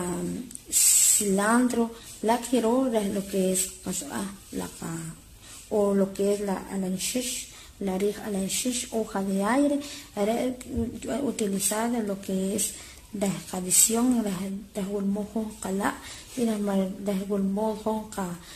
cilantro la kiroo reh lo que es qa'sa b'eh la qa o lo que es la alaanxix la riij alaanxix hoja de aire kib'an utilizar lo que es reh que visión reh wula mood hoj nqa' laa' reh wula mood hoj qa